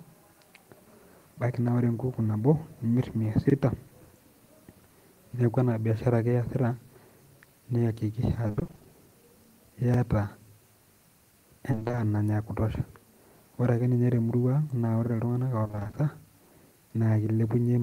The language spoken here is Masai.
nimir mia sita neaku enabiashara ake iasita niakikisha ajo eeta enda ekutosha nilepunye